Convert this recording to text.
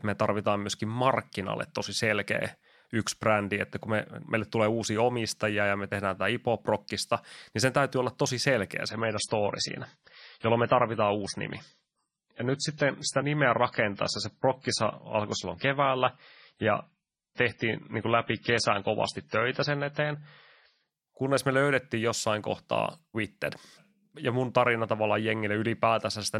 me tarvitaan myöskin markkinalle tosi selkeä – yksi brändi, että kun me, meille tulee uusi omistajia ja me tehdään tätä ipoprokkista, niin sen täytyy olla tosi selkeä se meidän story siinä, jolloin me tarvitaan uusi nimi. Ja nyt sitten sitä nimeä rakentaessa se prokkissa alkoi silloin keväällä ja tehtiin niin kuin läpi kesään kovasti töitä sen eteen, kunnes me löydettiin jossain kohtaa Witted. Ja mun tarina tavallaan jengille ylipäätänsä sitä